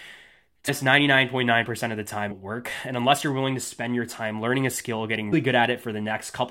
to honest, 99.9% of the time work. And unless you're willing to spend your time learning a skill, getting really good at it for the next couple